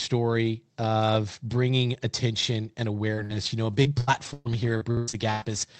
story of bringing attention and awareness. You know, a big platform here at Bridge the Gap is